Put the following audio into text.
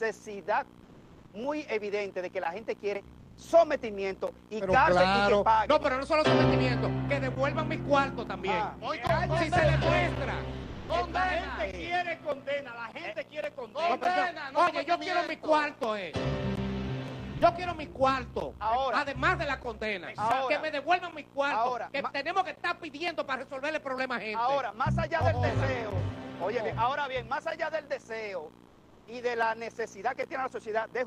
necesidad muy evidente de que la gente quiere sometimiento y pero cárcel y que pague. No, pero no solo sometimiento, que devuelvan mi cuarto también. Ah. si se La gente quiere condena, la gente eh. quiere condena. oye, yo quiero mi cuarto, eh. Yo quiero mi cuarto. Ahora. Además de la condena. que me devuelvan mi cuarto Ahora, que tenemos que estar pidiendo para resolver el problema a gente. Ahora, más allá del deseo. oye, ahora bien, más allá del deseo y de la necesidad que tiene la sociedad de